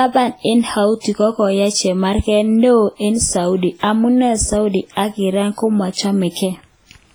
taban eng Hauti kokoyai chemarget neo eng Saudi ,amune Saudi ak Iran komomochege.